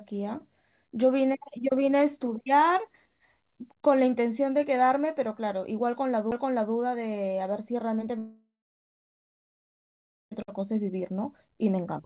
aquí, ¿ah? Yo vine, yo vine a estudiar con la intención de quedarme, pero claro, igual con la duda de a ver si realmente me otra cosa es vivir, ¿no? Y me encanta,